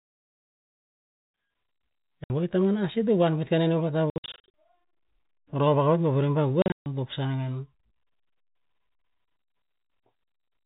oeh itaman ase to huan pet kaneneo vatavus, rov akah pet boh vuren pa uan, toksan akah no.